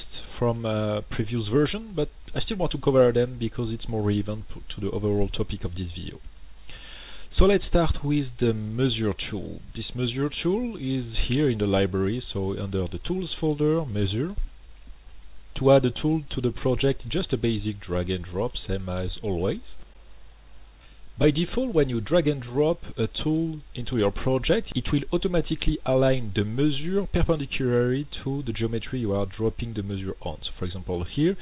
from a previous version, but I still want to cover them because it's more relevant to the overall topic of this video. So let's start with the measure tool. This measure tool is here in the library, so under the tools folder, measure. To add a tool to the project, just a basic drag and drop, same as always. By default, when you drag and drop a tool into your project, it will automatically align the measure perpendicularly to the geometry you are dropping the measure on. So for example here,